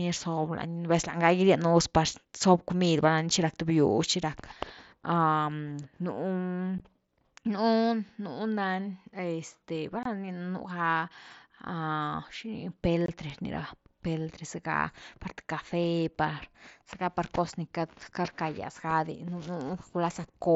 nix rzob lañ gy, nú vez lañ gagy rien un gus par zob comid valna chi rack th bius chi rack, nú-nú ni este valna gininu nú ga ¿xini? Veltre rni rava, veltre zega par th café par zega par cos ni queity-queity rcagyas ga di, nú-nú, gula za